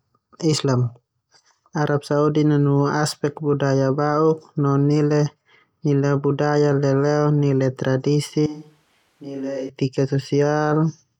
Islam. Arab Saudi nanu aspek budaya ba'uk no nilai nilai budaya leleo nilai tradisi, nilai etika sosial,